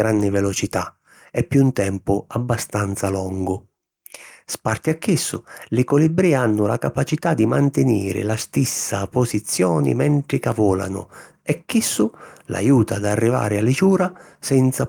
granni velocità e pi un tempu abbastanza longu. Sparti a chissu, li colibrì hannu la capacità di mantinìri la stissa posizioni mentri ca vòlanu e chissu l'ajuta ad arrivari a li ciura senza